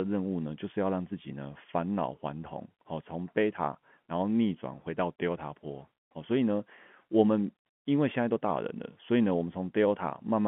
任务呢，就是要让自己呢返老还童，好，从贝塔然后逆转回到 delta 坡。好，所以呢，我们因为现在都大人了，所以呢，我们从 delta 慢慢